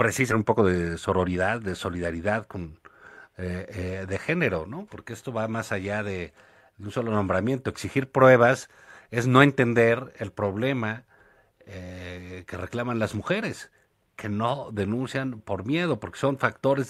precisamente un poco de sororidad, de solidaridad con eh, eh, de género, ¿no? Porque esto va más allá de, un solo nombramiento. Exigir pruebas es no entender el problema eh, que reclaman las mujeres que no denuncian por miedo, porque son factores